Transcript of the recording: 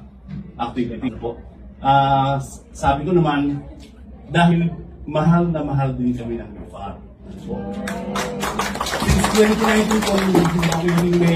activities. Ano po? Uh, sabi ko naman, dahil mahal na mahal din kami ng Lufar. So, since 2019 po, nung ako yung